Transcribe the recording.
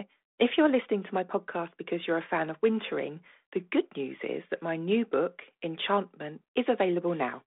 If you're listening to my podcast because you're a fan of wintering, the good news is that my new book, Enchantment, is available now.